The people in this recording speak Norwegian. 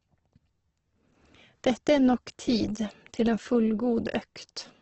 Dette er nok tid til en fullgod økt.